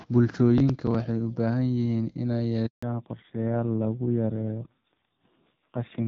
Bulshooyinka waxay u baahan yihiin inay yeeshaan qorshayaal lagu yareeyo qashinka